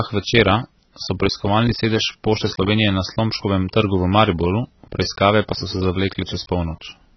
Večera so preiskovali sedež Pošte Slovenije na Slomškovem trgu v Mariboru, preiskave pa so se zavlekle čez polnoč.